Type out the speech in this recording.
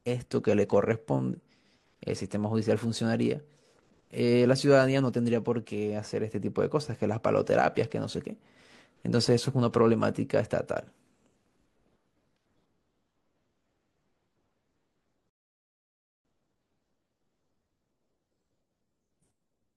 esto que le corresponde, el sistema judicial funcionaría, eh, la ciudadanía no tendría por qué hacer este tipo de cosas, que las paloterapias, que no sé qué. Entonces, eso es una problemática estatal.